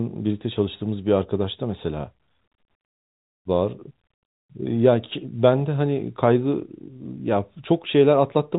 birlikte çalıştığımız bir arkadaşta mesela var. E, Ya ki- ben de hani kaygı ya çok şeyler atlattım